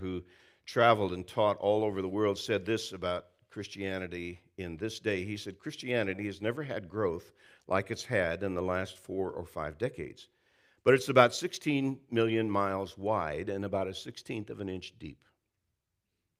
who traveled and taught all over the world, said this about Christianity in this day. He said, Christianity has never had growth like it's had in the last four or five decades, but it's about 16 million miles wide and about a 16th of an inch deep.